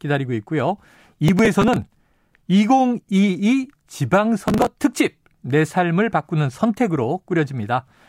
기다리고 있고요. 2부에서는 2022 지방선거 특집 내 삶을 바꾸는 선택으로 꾸려집니다.